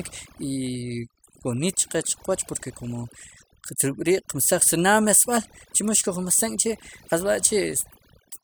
i wooniit chqe chqwooch kum ruk'ri' qmesaj si naad mesb'al chemo xkujmsen k'chi' qatz b'aay kçhi'